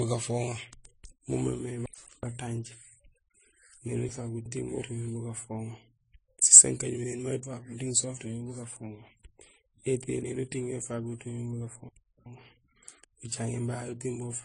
bugafoŋo mo moomé batanj; éni uting bo ufaak butumi bugafoŋo, sisankajumo éni may uting so ufaak butumi bugafoŋo, étiyee éni uting yo ufaak butumi bgafoŋo, bacaŋéén bahay éni uting bo ufaak